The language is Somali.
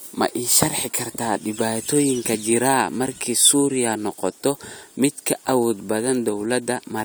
ma ii sharixi kartaa dhibatoyinka jira marka suuriya noqoto mid ka awood badan dawlada